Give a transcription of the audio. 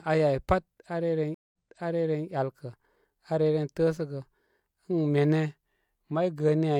aya ai pat, aa rey ren yal kə' aa rey ren tə'ə' sə gə ən mene may gəəni